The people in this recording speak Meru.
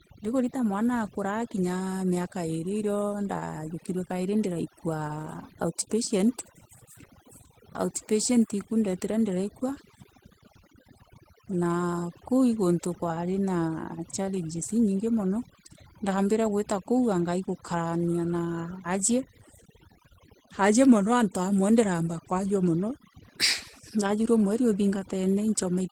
ndikurita mwana aakura akinya miaka iiri irio ndajukerue kairi ndiraikua outpatient. Outpatient iku ndietire ndiraikua na kuo i guntu kwari na challenges inyingi mono ndambire gwitu kuo anga i gukaranira na aajie ajie mono antu amwe ndiraa ambiria kuajua mono ndaajurue mwari uthingafene ii nchooma